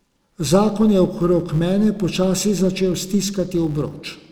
Zakon je okrog mene počasi začel stiskati obroč.